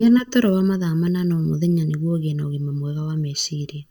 Gĩa na toro wa mathaa 8 o mũthenya nĩguo ũgĩe na ũgima mwega wa meciria.